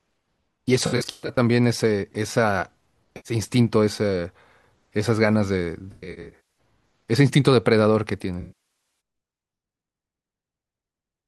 Y eso les quita también ese, esa, instinto, ese, esas ganas de, de, ese instinto depredador que tienen.